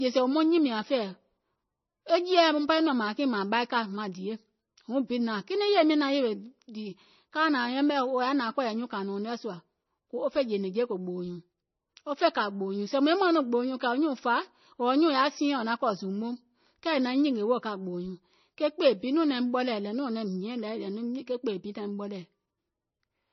kinɛiŋ yèye miɔ̀ŋ nȧŋ yèwè dìì kauŋ nȧaŋ yɛmɛ̀ wò yaȧ kɔ̀ɔ̀yɛ̀ nyuùŋ kȧìnùuŋ nɛ̀ sùȧ, wo fè jè nɛ̀ŋje kò gbòò nyùùŋ, wo fè kȧ gbòò nyùùŋ, sèèùm yɛmɛ̀uŋ nɔŋ gbòò nyùùŋ, kɛ̀ nyùùŋ fȧ, ɔ̀ɔ̀ nyùùŋ yaȧ siinyɛŋ naŋ kɔ̀ zuumouŋ, kɛɛ è naŋ nyìngè wèè wo kȧ gbòò nyùùŋ, ke kpèè bi nɔŋ naim ɓɔlɛ̀ɛ̀ nȧȧŋ nɔŋ wò naim hiɛ̀ŋ lɛ ke kpèè bi nɔŋ naim ɓɔlɛ̀ɛ̀,